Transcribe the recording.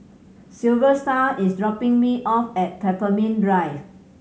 Silvester is dropping me off at Pemimpin Drive